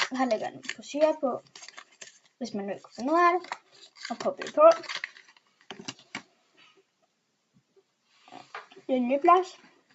Her lægger jeg på brochure på, hvis man ikke kan finde ud af det. Og kobler på. Det er en lipgloss.